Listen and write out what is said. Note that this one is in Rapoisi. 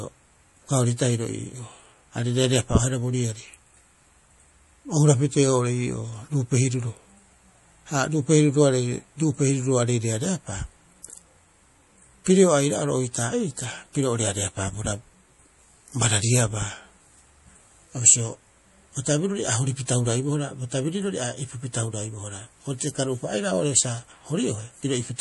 uka hori tahiro ii'aa, aarei reareapaa'oehara bo riari, o hurapitee oo'ore ii'oo rupe hiruro. Ha ruupe hiruroa, ha ruupe hiruroarei reareapaa, pirio aira'oro oitaa'iita piro o reareapaabohara barariabaa. Ha bisio bo tabirirori a horipita huraibohara, bo tabirirori a ipupita huraibohara, o tekaru'upa aira oo'ore sa hori'ohe, piro ipu